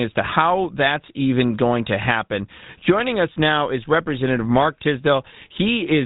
as to how that's even going to happen. Joining us now is Representative Mark Tisdel. He is,